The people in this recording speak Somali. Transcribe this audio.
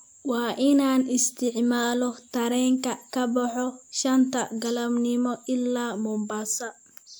Waa inaan isticmaalo tareenka ka baxa shanta galabnimo ilaa Mombasa